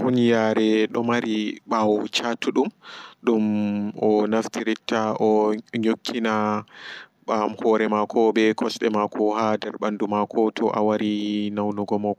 mai odo ekkutugo demgal